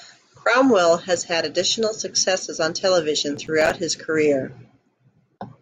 Cromwell has had additional successes on television throughout his career.